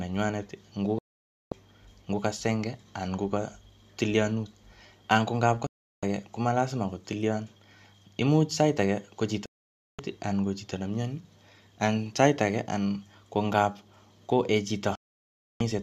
nenywanet, ngoko ngoko senge, anan ngoko tilianutik. Anan ngokap ko age, koma lasima ko tilian. Imuch sait age, ko chitop anan ko chito nemyoni. Anan sait age, anan ko ngapkoek chito kaniset